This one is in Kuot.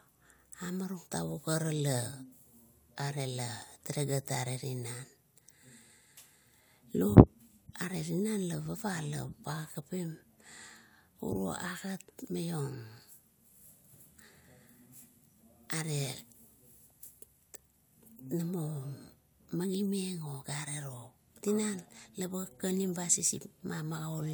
agimarung tavuk, la rale pagakapim, ogat maniong, are nanut man uneng aga ro, bar kakanim ba magulap